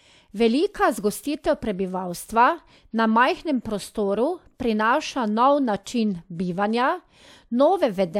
Velika zgostitev prebivalstva na majhnem prostoru prinaša nov način bivanja, nove